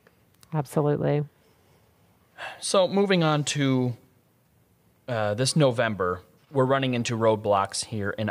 Absolutely. So moving on to uh, this November, we're running into roadblocks here in